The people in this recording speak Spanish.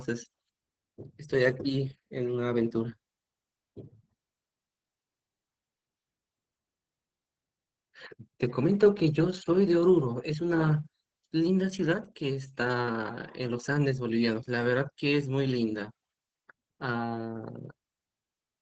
entonces estoy aquí en una aventura. Te comento que yo soy de Oruro, es una linda ciudad que está en los Andes bolivianos. La verdad que es muy linda. Ah,